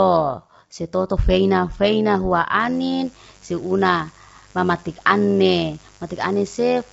Setoto feina feina hua anin sihuna. Mamatik ane, mamtik ani sef,